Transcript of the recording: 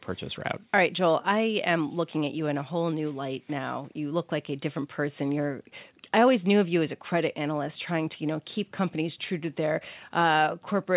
purchase route. All right, Joel, I am looking at you in a whole new light now. You look like a different person. You're I always knew of you as a credit analyst, trying to you know keep companies true to their uh, corporate